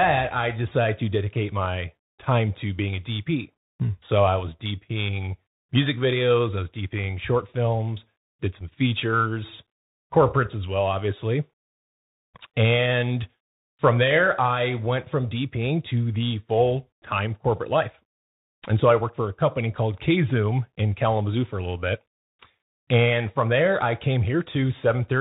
that, I decided to dedicate my time to being a DP. Hmm. So I was DPing music videos, I was DPing short films, did some features, corporates as well, obviously. And from there, I went from DPing to the full time corporate life. And so I worked for a company called KZoom in Kalamazoo for a little bit. And from there, I came here to 730